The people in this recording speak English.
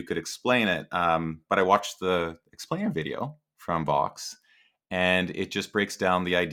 could explain it. Um, but I watched the explainer video from Vox, and it just breaks down the